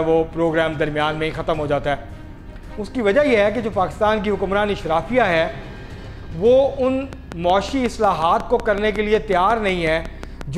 वो प्रोग्राम दरमियान में ही ख़त्म हो जाता है उसकी वजह यह है कि जो पाकिस्तान की हुक्मरानी शराफिया है वो उन मौशी असलाहत को करने के लिए तैयार नहीं है